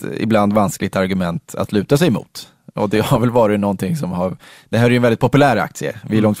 ibland vanskligt argument att luta sig mot. Och det har väl varit någonting som har, det här är ju en väldigt populär aktie. Vi är mm. långt